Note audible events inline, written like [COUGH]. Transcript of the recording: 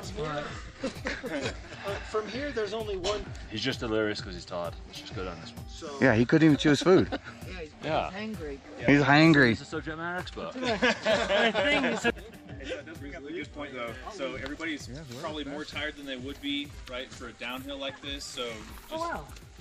[LAUGHS] [LAUGHS] From here, there's only one. He's just delirious because he's tired. Let's just go down this one. So, yeah, he couldn't even chew his food. [LAUGHS] yeah, he's, yeah. he's hangry. Yeah. He's hangry. He's a subject matter expert. [LAUGHS] [LAUGHS] that does bring up a good point though. So everybody's yeah, probably more tired than they would be, right, for a downhill like this. So oh, just oh, wow.